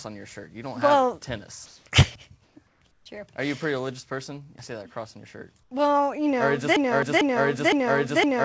on your shirt. You don't well, have tennis. True. Are you a pretty religious person? see that cross on your shirt. Well, you know, this